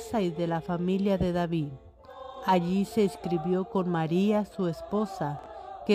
y de la familia de David. Allí se escribió con María, su esposa, que